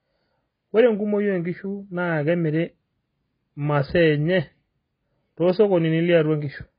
ore enkumoi oo nkishu naa kemirr imasaa enye too sokonini le atua inkishu